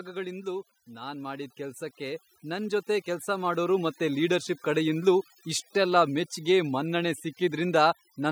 ವಿಭಾಗಗಳಿಂದ್ಲೂ ನಾನ್ ಮಾಡಿದ್ ಕೆಲ್ಸಕ್ಕೆ ನನ್ ಜೊತೆ ಕೆಲ್ಸ ಮಾಡೋರು ಮತ್ತೆ ಲೀಡರ್ಷಿಪ್ ಕಡೆಯಿಂದ್ಲೂ ಇಷ್ಟೆಲ್ಲ ಮೆಚ್ಗೆ, ಮನ್ನಣೆ ಸಿಕ್ಕಿದ್ರಿಂದ